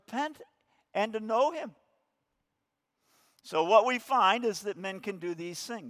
repent and to know him. So, what we find is that men can do these things.